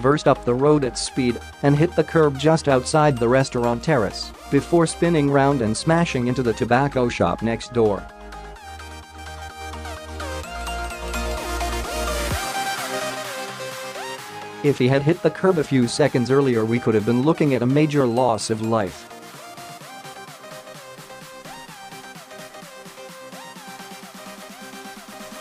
reversed up the road at speed and hit the curb just outside the restaurant terrace before spinning round and smashing into the tobacco shop next door. If he had hit the curb a few seconds earlier we could have been looking at a major loss of life.